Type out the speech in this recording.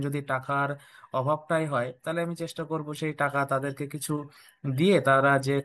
যদি টাকার অভাবটাই হয় তাহলে আমি চেষ্টা করব সেই টাকা তাদেরকে কিছু দিয়ে তারা যে